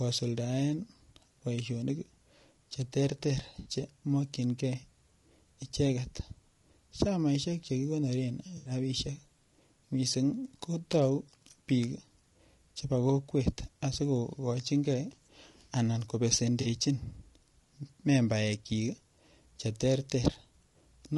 kosudaen boishonik cheterter chemokyingee icheget, chamaishek chegikonoreen rabishek mising iih kotogu biik chebo kokweet asigogochingee ana kobesendechin membaeek chiik iih cheterter,